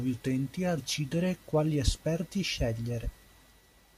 utenti a decidere quali esperti scegliere.